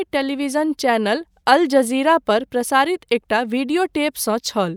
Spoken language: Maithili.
टेलीविजन चैनल अल जजीरा पर प्रसारित एकटा वीडियो टेपसँ छल।